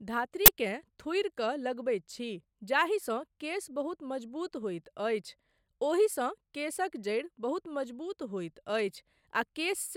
धातृकेँ थुड़ि कऽ लगबैत छी जाहिसँ केश बहुत मजबूत होइत अछि, ओहिसँ केशक जड़ि बहुत मजबूत होइत अछि आ केश